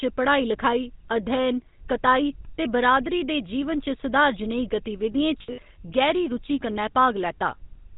च पढ़ाई लखाई, अध्ययन, कताई ते बिरादरी दे जीवन च सधार जनेही गतिविधियें च गैह्‌री रुचि कन्नै भाग लैता।